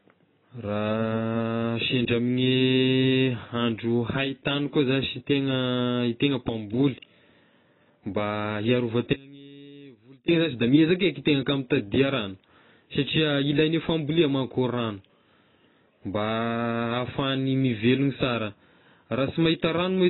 Raha sendra amin'ny andro haitagny koa zashy e tegna e tegna mpamboly, mba hiarova tegna tegna zashy, da miezaka eky tegna ka mitadià ragno satria ilaigny fambole ah manko e ragno, mba ahafahany mivelogna sara, raha sy mahita ragno moa